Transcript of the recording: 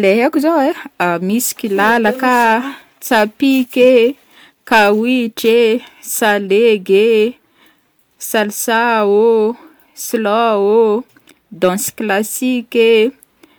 leha haiko zao ai: misy kilalaka a, tsapiky ee, kawitry ee, salegy ee, salsa ô, slow ô, danse classique e,